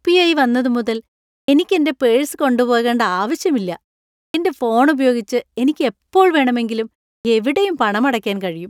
P. I. വന്നതുമുതൽ എനിക്ക് എന്‍റെ പേഴ്സ് കൊണ്ടുപോകേണ്ട ആവശ്യമില്ല. എന്‍റെ ഫോൺ ഉപയോഗിച്ച് എനിക്ക് എപ്പോൾ വേണമെങ്കിലും എവിടെയും പണമടയ്ക്കാൻ കഴിയും.